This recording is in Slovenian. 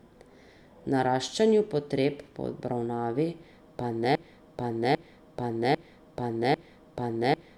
Naraščanju potreb po obravnavi pa ne